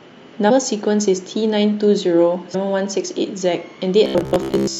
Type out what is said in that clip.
Number sequence IS T nine two Zero seven one six eight Z and Date of birth IS Zero